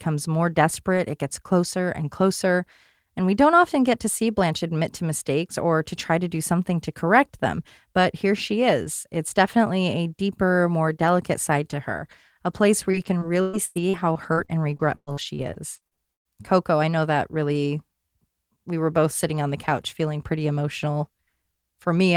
becomes more desperate, it gets closer and closer. And we don't often get to see Blanche admit to mistakes or to try to do something to correct them, but here she is. It's definitely a deeper, more delicate side to her, a place where you can really see how hurt and regretful she is. Coco, I know that really, we were both sitting on the couch feeling pretty emotional for me,